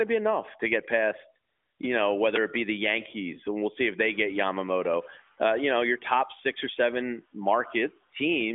to be enough to get past, you know, whether it be the Yankees, and we'll see if they get Yamamoto. Uh, you know, your top six or seven market teams,